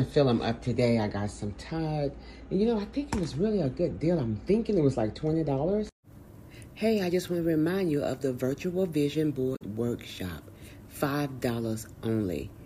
to fill them up today. I got some Tide. And, you know, I think it was really a good deal. I'm thinking it was like $20. Hey, I just want to remind you of the Virtual Vision Board Workshop. $5 only.